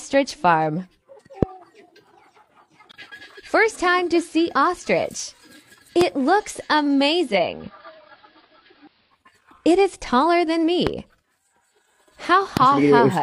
Ostrich Farm. First time to see ostrich. It looks amazing. It is taller than me. How ha